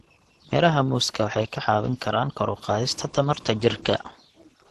Midhaha muuska waxay ka caawin karaan kor u qaadista tamarta jidhka.